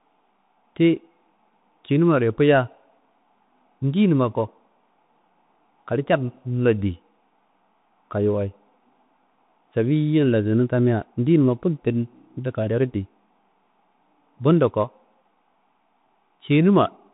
Ti kiyinummaro yikuyia ndiyinumma ko kallowu sallo di kayowuwayi, safiyon lasonnum tamia ndiyinumma bultello di kalowuro di, bundu ko ciyinumma